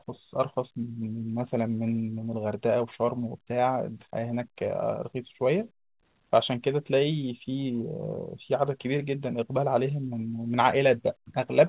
ارخص ارخص من مثلا من من الغردقه وشرم وبتاع الحياه هناك آه، رخيصه شويه فعشان كده تلاقي في آه، في عدد كبير جدا اقبال عليهم من من عائلات بقى اغلبها